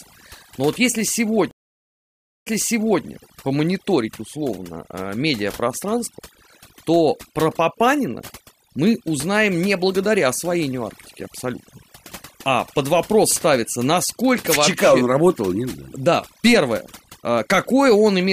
Но вот если сегодня помониторить условно э, медиапространство – то про Папанина мы узнаем не благодаря освоению Арктики абсолютно. А под вопрос ставится, насколько в вообще... ЧК он работал, нет? Да. да, первое. А, какое он имел